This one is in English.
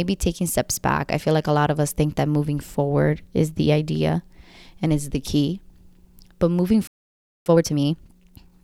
maybe taking steps back i feel like a lot of us think that moving forward is the idea and is the key but moving forward to me